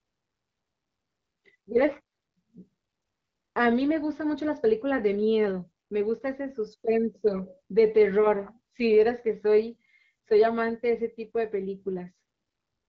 A mí me gustan mucho las películas de miedo, me gusta ese suspenso de terror. Si vieras que soy, soy amante de ese tipo de películas.